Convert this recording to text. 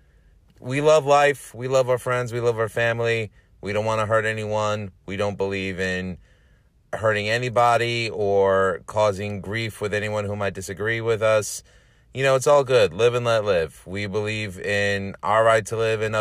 we love life, we love our friends, we love our family. We don't want to hurt anyone. We don't believe in hurting anybody or causing grief with anyone who might disagree with us. You know, it's all good. Live and let live. We believe in our right to live and